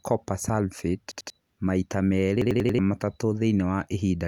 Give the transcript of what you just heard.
copper sulphate maita merĩ kana matatũ thĩinĩ wa ihinda